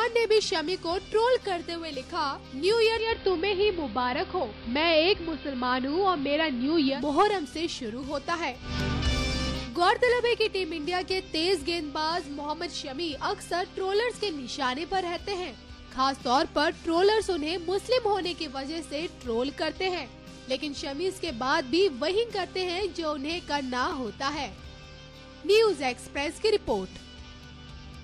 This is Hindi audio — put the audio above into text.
खान ने भी शमी को ट्रोल करते हुए लिखा न्यू ईयर तुम्हें ही मुबारक हो मैं एक मुसलमान हूँ और मेरा न्यू ईयर मुहर्रम से शुरू होता है गौरतलब है कि टीम इंडिया के तेज गेंदबाज मोहम्मद शमी अक्सर ट्रोलर्स के निशाने पर रहते हैं खास तौर पर ट्रोलर्स उन्हें मुस्लिम होने की वजह से ट्रोल करते हैं लेकिन शमी इसके बाद भी वही करते हैं जो उन्हें करना होता है न्यूज एक्सप्रेस की रिपोर्ट